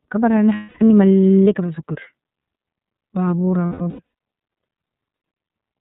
kabarani hajani malika fa soker, baborangon,